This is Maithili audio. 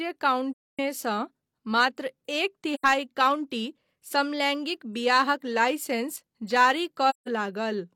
काउंटीमे सँ मात्र एक तिहाई काउंटी समलैंगिक बियाहक लाइसेंस जारी करय लागल।